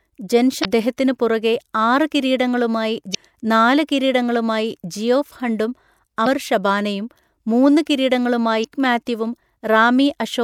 ജൻഷർ അദ്ദേഹത്തിന് പുറകെ ആറ് കിരീടങ്ങളുമായി നാല് കിരീടങ്ങളുമായി ജിയോഫ് ഹണ്ടും അംർ ഷബാനയും, മൂന്ന് കിരീടങ്ങളുമായി നിക് മാത്യുവും റാമി